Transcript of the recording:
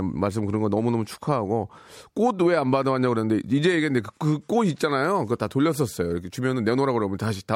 말씀 그런 거 너무너무 축하하고, 꽃 왜 안 받아왔냐고 그랬는데, 이제 얘기했는데, 그, 그, 꽃 있잖아요. 그거 다 돌렸었어요. 이렇게 주면은 내놓으라고 그러면 다시 다음